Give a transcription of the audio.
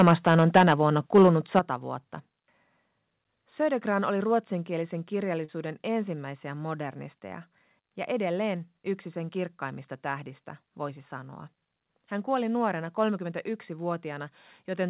kuolemastaan on tänä vuonna kulunut sata vuotta. Södergran oli ruotsinkielisen kirjallisuuden ensimmäisiä modernisteja ja edelleen yksi sen kirkkaimmista tähdistä, voisi sanoa. Hän kuoli nuorena 31-vuotiaana, joten